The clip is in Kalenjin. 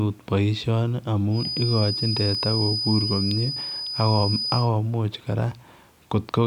boishoni amun igochin teta kibur komie ak komuch kora kot ko